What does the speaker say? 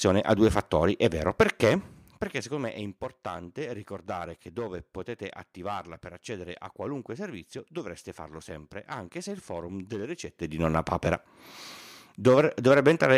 a due fattori, è vero, perché perché secondo me è importante ricordare che dove potete attivarla per accedere a qualunque servizio dovreste farlo sempre, anche se il forum delle ricette di nonna papera dovrebbe entrare